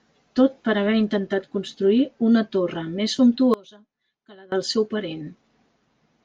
Tot per haver intentat construir una torre més sumptuosa que la del seu parent.